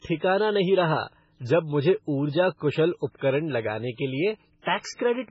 ठिकाना नहीं रहा जब मुझे ऊर्जा कुशल उपकरण लगाने के लिए टैक्स क्रेडिट